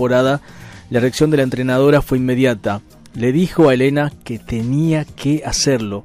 temporada, la reacción de la entrenadora fue inmediata. Le dijo a Elena que tenía que hacerlo.